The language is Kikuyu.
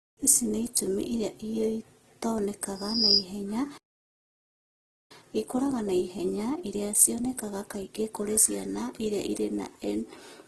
Ici nĩ tiuma iria itonekaga na ihenya, ikũraga na ihenya iria cionekaga kaingĩ kũrĩ ciana iria irĩ na